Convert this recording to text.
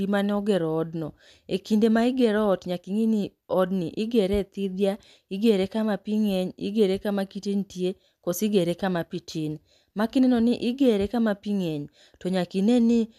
mane ogero odno. E kinde ma igero ot nyaking'e ni odni igere e thidhia, igere kama pi ng'eny, igere kama kite nitie, kose igere kama pi tin. Ma kineno ni igere kama pi ng'eny to nyaki ne ni